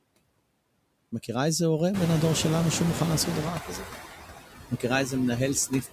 מכירה איזה הורה בן הדור שלנו שמוכן לעשות דבר כזה? מכירה איזה מנהל סניף